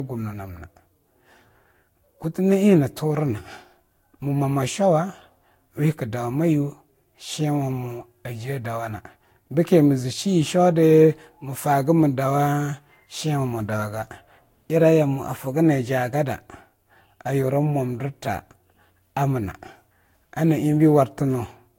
gumnmamna. Kute na eing nturna mmwama showa we kdawamayu shenwamo a je dawana bke mz shiye a shodi mfagmdawa shenwa mo dawaga. Yira yamo afgnajagada shenwamo adawaga. A nyina eingbei wartnu